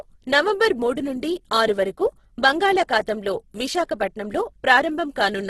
November మూడు నుండి ఆరు వరకు బంగాళఖాతంలో విశాఖపట్నంలో ప్రారంభం కానున్నాయి.